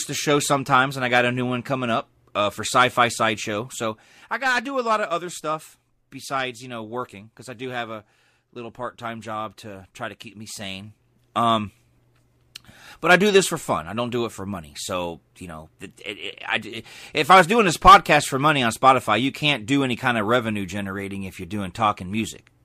a show sometimes, and I got a new one coming up uh, for Sci-Fi Sideshow. So I got I do a lot of other stuff besides you know working because I do have a little part-time job to try to keep me sane. Um, but I do this for fun. I don't do it for money. So you know, it, it, I, if I was doing this podcast for money on Spotify, you can't do any kind of revenue generating if you're doing talking music.